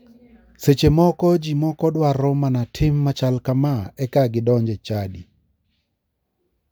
Seche moko ji moko dwaro mana tim machal kama eka gidonj e chadi.